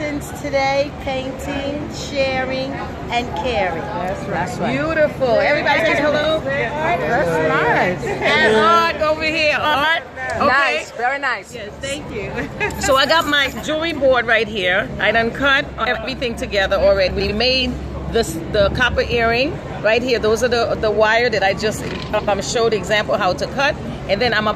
today, painting, sharing, and caring. That's right. That's right. Beautiful. Everybody say hello. That's nice very nice. Yes, thank you. so I got my jewelry board right here. I done cut everything together already. We made this the copper earring right here. Those are the, the wire that I just um, showed example how to cut. And then I'm